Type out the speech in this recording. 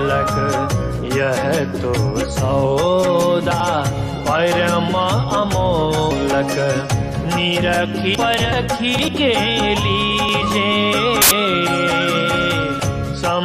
यह तो सौदा परम अमोलक निरखी परखी के लिए जे